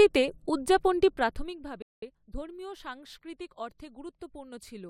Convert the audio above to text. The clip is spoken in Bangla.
অতীতে উদযাপনটি প্রাথমিকভাবে ধর্মীয় সাংস্কৃতিক অর্থে গুরুত্বপূর্ণ ছিল।